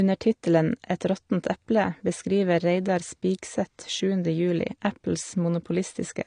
Under tittelen "Et råttent eple" beskriver Reidar Spigseth 7. juli Apples monopolistiske